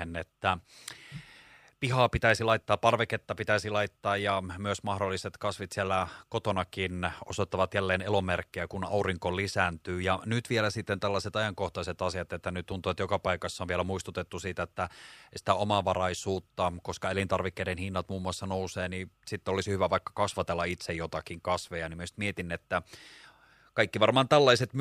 että pihaa pitäisi laittaa, parveketta pitäisi laittaa ja myös mahdolliset kasvit siellä kotonakin osoittavat jälleen elomerkkejä, kun aurinko lisääntyy. Ja nyt vielä sitten tällaiset ajankohtaiset asiat, että nyt tuntuu, että joka paikassa on vielä muistutettu siitä, että sitä omavaraisuutta, koska elintarvikkeiden hinnat muun muassa nousee, niin sitten olisi hyvä vaikka kasvatella itse jotakin kasveja. Niin myös mietin, että kaikki varmaan tällaiset